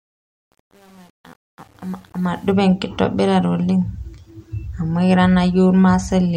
duo amu madup enkitobirata oleng amu ekira naa hyiok irmaasai